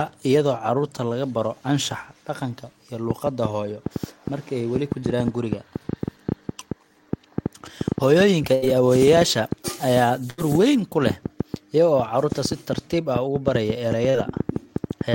iyadoo carruurta lagu baro anshaxa, dhaqanka, iyo luqadda hooyo marka ay wali ku jiraan guriga. Hooyooyinka iyo awoowayaasha ayaa door weyn ku leh, iyaga oo carruurta si tartiib ah ugu baraya ereyada, heesaha